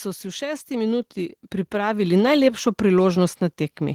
so si v šesti minuti pripravili najlepšo priložnost na tekmi.